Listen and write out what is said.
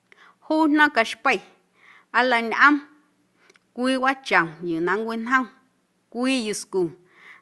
juu jnoom caxpei nlañꞌom cwii wꞌaachom yuu na nncwiñjom cwii yuscu